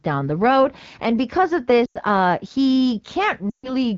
down the road. And because of this, uh, he can't really